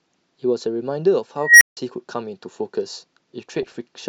IT was A reminder of how currency could come into focus if trade friction